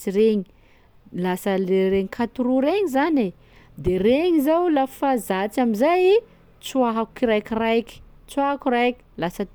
regny, lasa le re- quatre roue regny zany e; de regny zao lafa zatsy am'izay, tsoahako iraikiraiky, tsoahako raiky lasa